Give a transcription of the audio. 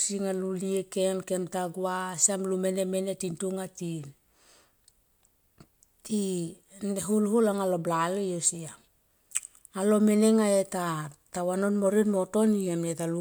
anga lulie kem kem ta gua siam lo mene mene tin tonga ti, ti me holhol alo bla lo yo siam. Alo mene nga yo ta vanon mo rien mo toni em yo ta lunga